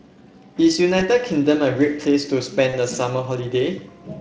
is United Kingdom a great place to spend the summer holiday